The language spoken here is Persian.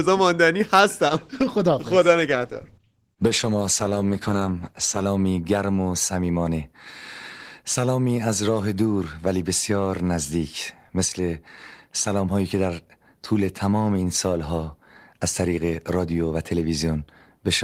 رضا ماندنی هستم خدا خدا نگهدار به شما سلام میکنم سلامی گرم و صمیمانه سلامی از راه دور ولی بسیار نزدیک مثل سلام هایی که در طول تمام این سالها از طریق رادیو و تلویزیون به